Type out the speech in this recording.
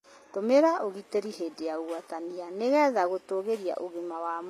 Tũmĩra ũgitĩri hĩndĩ ya ũgwatania nĩ getha gũtũgĩria ũgima wa